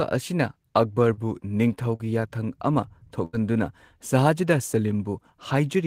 ꯑꯁꯤꯅ ꯑꯛꯕꯔꯕꯨ ꯅꯤꯡꯊꯧꯒꯤ ꯌꯥꯊꯪ ꯑꯃ ꯊꯣꯛꯍꯟꯗꯨꯅ ꯁꯥꯍꯖꯥꯗ ꯁꯂꯤꯝꯕꯨ ꯍꯥꯏꯖꯔꯤꯕ